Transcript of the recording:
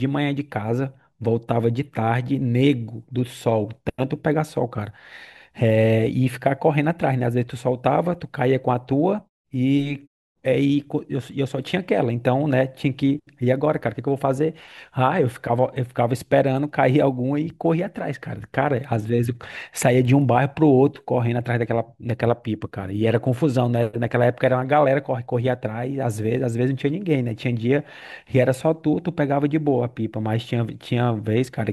manhã de casa, voltava de tarde, nego do sol, tanto pegar sol, cara. É, e ficar correndo atrás, né? Às vezes tu soltava, tu caía com a tua e, é, e co- eu, eu só tinha aquela. Então, né, tinha que. E agora, cara, o que que eu vou fazer? Ah, eu ficava, eu ficava esperando cair alguma e corria atrás, cara. Cara, às vezes eu saía de um bairro pro outro correndo atrás daquela, daquela pipa, cara. E era confusão, né? Naquela época era uma galera que corre, corria atrás, às vezes, às vezes não tinha ninguém, né? Tinha dia e era só tu, tu pegava de boa a pipa, mas tinha, tinha vez, cara,